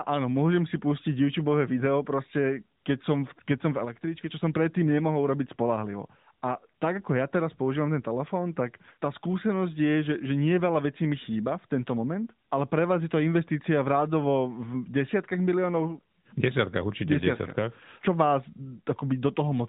áno, môžem si pustiť YouTube, video proste, keď som, v, keď som v električke, čo som predtým nemohol urobiť spolahlivo. A tak ako ja teraz používam ten telefón, tak tá skúsenosť je, že, že nie veľa vecí mi chýba v tento moment, ale pre vás je to investícia v rádovo v desiatkách miliónov v desiatkách, určite desiatkách. v desiatkách. Čo vás akoby do toho